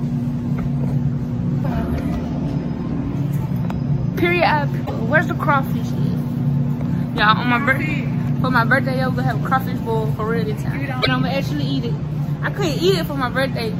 crawfish is. Yeah, on my birthday, for my birthday, y'all gonna have a crawfish bowl for real this time. And I'm gonna actually eat it. I couldn't eat it for my birthday